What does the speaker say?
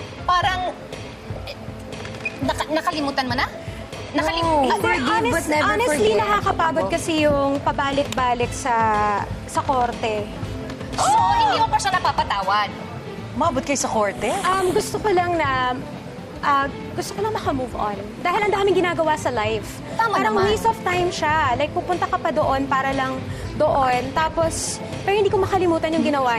parang eh, naka nakalimutan mo na? Nakalimit. Oh, forgive ah, honest, but never honestly, forget. nakakapagod kasi yung pabalik-balik sa sa korte. So, hindi mo pa siya napapatawad? Mabot kayo sa korte? Um, gusto ko lang na uh, gusto ko lang makamove on. Dahil ang daming ginagawa sa life. Tama Parang naman. waste of time siya. Like, pupunta ka pa doon para lang doon. Tapos, pero hindi ko makalimutan yung ginawa